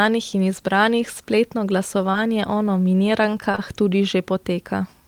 znanih in izbranih, spletno glasovanje o nominirankah tudi že poteka.